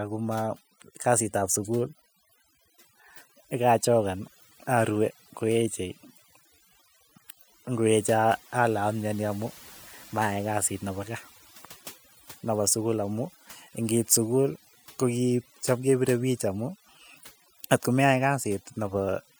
koma kasiit ap sukul ye kachokan arue koeche. ng'oeche a- ale amyani amu maai kasiit nepa kaa nepa sukul amu ng'iit sukul kokicham kepirei piich amu atkomeyai kasit nepo